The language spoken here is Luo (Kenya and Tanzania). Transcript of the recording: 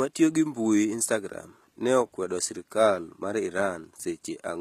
matiyo gi mbui instagram ne okwedo sirikal mar Iran seche